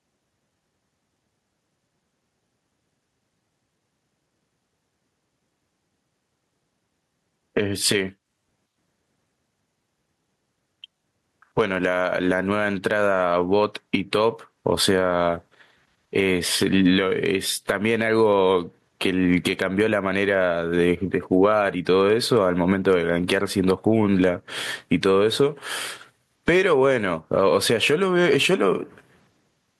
eh, sí. Bueno, la, la nueva entrada bot y top, o sea... Es, lo- es también algo que, el- que cambió la manera de, de jugar y todo eso al momento de gankear siendo jungla y todo eso. Pero bueno, o, o sea, yo lo veo, yo lo,